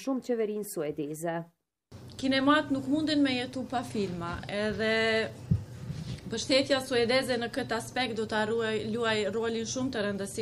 shumë qeverin Suedize. Kinemat nuk mundin me jetu pa filma, edhe Pështetja suedeze në këtë aspekt do të luaj rolin shumë të rëndësishëm,